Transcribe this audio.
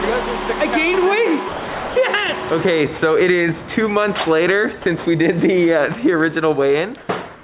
I gained weight. Yes. Okay, so it is two months later since we did the uh, the original weigh-in.